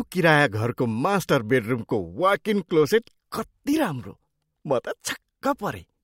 किराया घरको मास्टर बेडरुमको वकइन क्लोसेट कति राम्रो! म त छक्क परेँ।